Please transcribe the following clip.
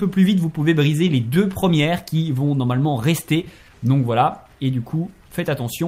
peu plus vite, vous pouvez briser les deux premières qui vont normalement rester. Donc voilà, et du coup, faites attention,